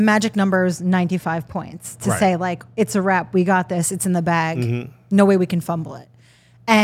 magic number is 95 points to right. say like it's a wrap, we got this, it's in the bag. Mm-hmm. No way we can fumble it.